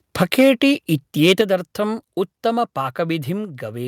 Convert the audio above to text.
स्पखेठी इत्येददर्थम् उत्तमपाकविधिं